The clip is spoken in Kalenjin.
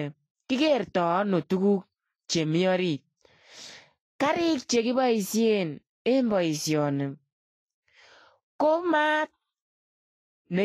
kikerto ano tuguk che orit. Karik che kiboisien en boisioni. Komat